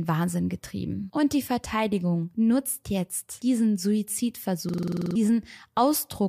Wahnsinn getrieben. Und die Verteidigung nutzt jetzt diesen Suizidversuch, diesen Ausdruck